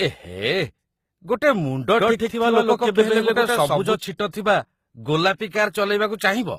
ଏହେ, ଗୋଟେ ମୁଣ୍ଡ ଠିକ୍ ଥିବା ଲୋକ କେବେ ହେଲେ ଗୋଟେ ସବୁଜ ଛିଟ ଥିବା ଗୋଲାପି କାର୍ ଚଲେଇବାକୁ ଚାହିଁବ!